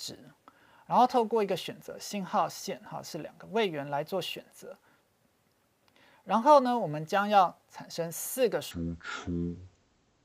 值，然后透过一个选择信号线，好是两个位元来做选择，然后呢，我们将要产生四个输出，